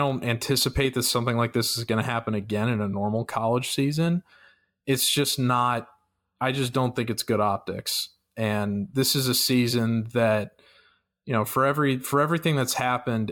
don't anticipate that something like this is going to happen again in a normal college season. It's just not I just don't think it's good optics. And this is a season that you know for every for everything that's happened